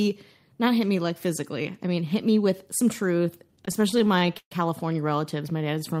not hit me like physically. I mean, hit me with some truth, especially my California relatives. My dad's